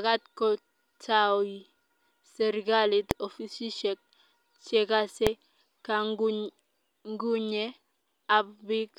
magat ko taoi serikalit ofisishek che gasee kangunyngunye ab piik